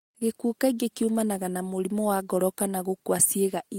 gĩkuũ kaingĩ kĩumanaga na mũrimũ wa ngoro kana gũkua ciĩga